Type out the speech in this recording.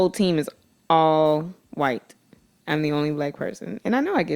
team is all white. I'm the only black person, and I know I get